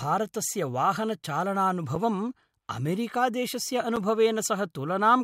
भारतस्य वाहनचालनानुभवम् अमेरिकादेशस्य अनुभवेन सह तुलनां